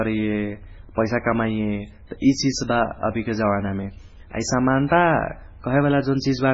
करैये पैसा कमाइये त इ चिज सब बा अभिके जावानामे। आ इ समानता कहेवाला जौन चिज बा